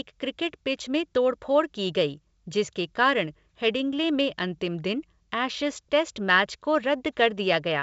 Cricket pitch में तोड़ फोड़ की गई, जिसके कारण हेडिंग्ले में अंतिम दिन एशिज़ टेस्ट मैच को रद्द कर दिया गया।